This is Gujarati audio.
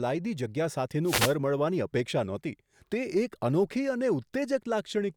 અલાયદી જગ્યા સાથેનું ઘર મળવાની અપેક્ષા નહોતી તે એક અનોખી અને ઉત્તેજક લાક્ષણિકતા